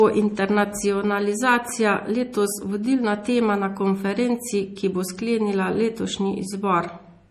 internacionalizacija letos vodilna tema na konferenci, ki bo sklenila letošnji izbor.